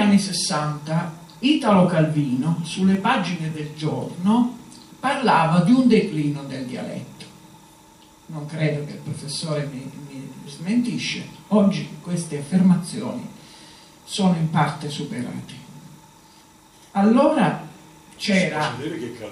anni Sessanta Italo Calvino sulle pagine del giorno parlava di un declino del dialetto. Non credo che il professore mi, mi smentisce. Oggi queste affermazioni sono in parte superati. Allora c'era... C'è dire che